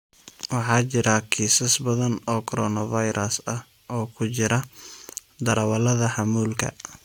Waxaa jira kiisas badan oo coronavirus ah oo ku jira darawallada xamuulka.